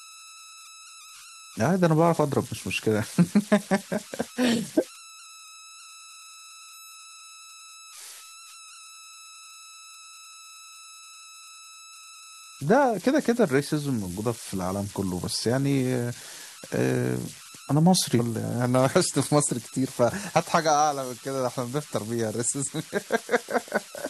آه، ده انا بعرف اضرب مش مشكلة ده كده كده الريسيزم موجودة في العالم كله بس يعني آه، آه، انا مصري الفل يعني انا عشت في مصر كتير فهات حاجه اعلى من كده ده احنا بنفطر بيها الريسس